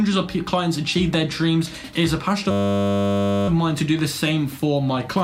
hundreds of clients achieve their dreams. It is a passion of mine to do the same for my